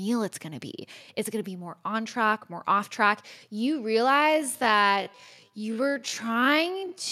meal it's going to be is it going to be more on track more off track you realize that you were trying